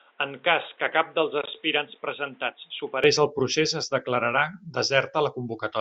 En cas que cap dels aspirants presentats superes el procés es declararà deserta la convocatòria.